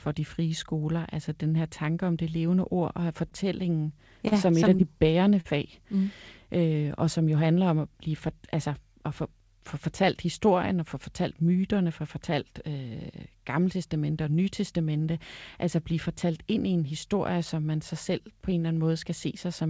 for de frie skoler. Altså den her tanke om det levende ord og fortællingen ja, som, som af de bærende fag. Mm. Øh, og som jo handler om at blive for, altså, at for, få fortalt historien og få fortalt myterne, få fortalt øh, testamente og nye testamente, altså blive fortalt ind i en historie, som man sig selv på en eller anden måde skal se sig som